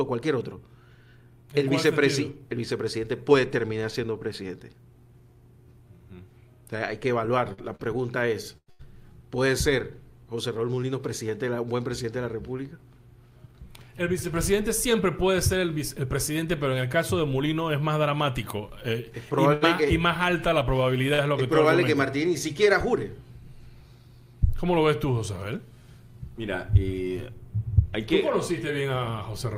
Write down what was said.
cualquier otro. El, el, vicepresidente puede terminar siendo presidente. hay que evaluar. La pregunta es, ¿puede ser José Raúl Mulino, presidente buen presidente de la República? El vicepresidente siempre puede ser el, presidente, pero en el caso de Mulino es más dramático. Eh, y, más, alta la probabilidad es lo que probable que Martín ni siquiera jure. ¿Cómo lo ves tú, José Mira, eh, hay que... ¿Tú conociste bien a José